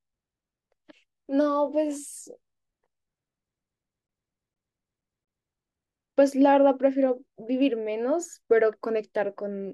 No, pues, pues la verdad prefiero vivir menos, pero conectar con